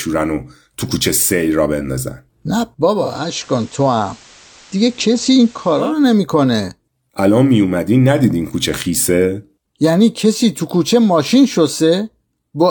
بشورن و تو کوچه سیل را بندازن. نه بابا اشکان تو هم دیگه کسی این کارا رو نمیکنه الان می ندید ندیدین کوچه خیسه یعنی کسی تو کوچه ماشین شسته با